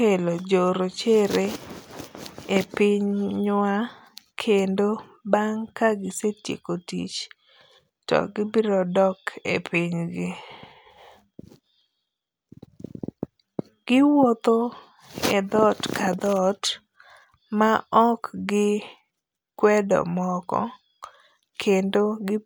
okelo jo rochere e piny wa kendo bang' ka gisetieko tich to gibiro dok e piny gi. Giwuotho e dhot ka dhot ma ok gikwedo moko kendo